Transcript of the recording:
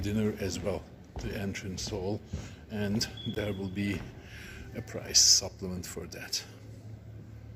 dinner as well, the entrance hall, and there will be a price supplement for that.